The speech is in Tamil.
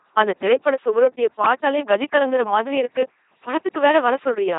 அந்தத் திரைப்பட சுவரொட்டியப் பாத்தாலே கதி கலங்குற மாதிரி இருக்கு, படத்துக்கு வேற வர சொல்றியா.